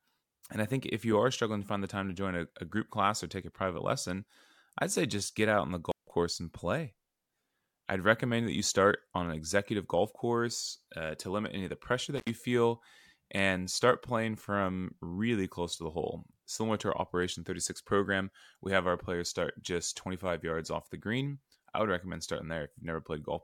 And I think if you are struggling to find the time to join a, a group class or take a private lesson, I'd say just get out on the golf course and play. I'd recommend that you start on an executive golf course uh, to limit any of the pressure that you feel and start playing from really close to the hole. Similar to our Operation 36 program, we have our players start just 25 yards off the green. I would recommend starting there if you've never played golf